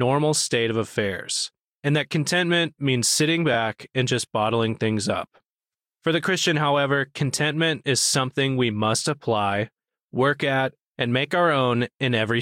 normal state of affairs, and that contentment means sitting back and just bottling things up. For the Christian, however, contentment is something we must apply, work at, and make our own in every